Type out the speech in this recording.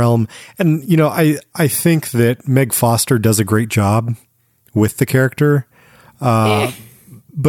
realm. And, you know, I, I think that Meg Foster does a great job with the character. Uh, eh. but